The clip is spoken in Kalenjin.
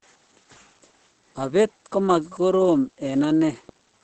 apet ko ma korom eng' anee